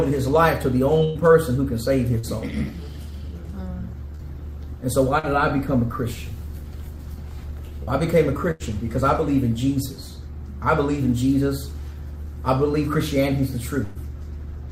his life to the only person who can save his soul. And so, why did I become a Christian? Well, I became a Christian because I believe in Jesus. I believe in Jesus. I believe Christianity is the truth.